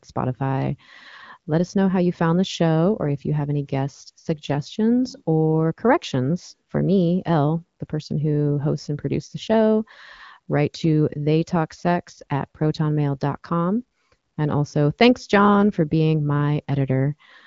Spotify. Let us know how you found the show or if you have any guest suggestions or corrections for me, Elle, the person who hosts and produces the show. Write to theytalksex at protonmail.com. And also, thanks, John, for being my editor.